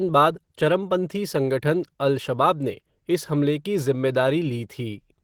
बाद चरमपंथी संगठन अल-शबाब ने, इस हमले की ज़िम्मेदारी ली थी.